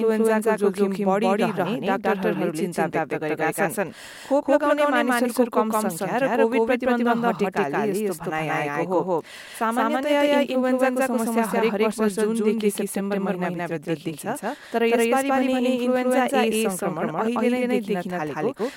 इन्फ्लुएन्जाको जोखिम बढी रहने डाक्टरहरूले चिन्ता व्यक्त गरेका छन् खोप लगाउने मानिसहरूको कम संख्या र कोविड प्रतिबन्ध हटेकाले यस्तो भनाइ आएको हो सामान्यतया इन्फ्लुएन्जाको समस्या हरेक वर्ष जुनदेखि सेप्टेम्बर महिनाभित्र देखिन्छ तर यसपालि भने इन्फ्लुएन्जा ए संक्रमण अहिले नै देखिन थालेको